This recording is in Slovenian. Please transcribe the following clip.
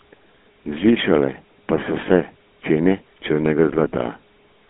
Zvišale pa so se cene črnega zlata.